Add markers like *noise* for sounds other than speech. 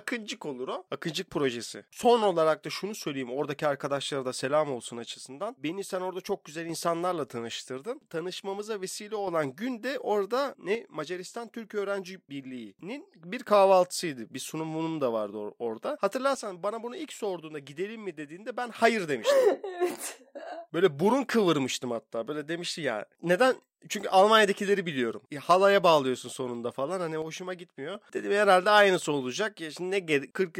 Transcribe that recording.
Akıncık olur o. Akıncık projesi. Son olarak da şunu söyleyeyim. Oradaki arkadaşlara da selam olsun açısından. Beni sen orada çok güzel insanlarla tanıştırdın. Tanışmamıza vesile olan gün de orada ne Macaristan Türk Öğrenci Birliği'nin bir kahvaltısıydı. Bir sunumunum da vardı or- orada. Hatırlarsan bana bunu ilk sorduğunda gidelim mi dediğinde ben hayır demiştim. *laughs* evet. Böyle burun kıvırmıştım hatta. Böyle demişti ya neden çünkü Almanya'dakileri biliyorum. E, halaya bağlıyorsun sonunda falan. Hani hoşuma gitmiyor. Dedim herhalde aynısı olacak. Ya şimdi ne 40